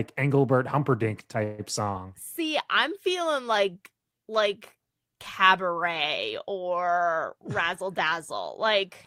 engelbert humperdinck type song see i'm feeling like like cabaret or razzle dazzle like